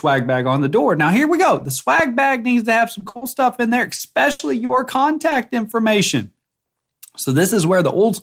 swag bag on the door. Now, here we go. The swag bag needs to have some cool stuff in there, especially your contact information. So, this is where the old